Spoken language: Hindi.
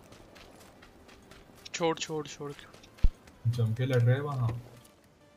छोड़ छोड़ छोड़ जम के लड़ रहे हैं वहाँ